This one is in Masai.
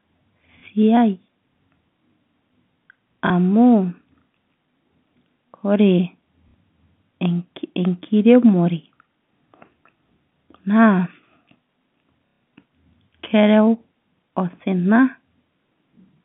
enasiai, amu, ore enkiremore, naa kereu osina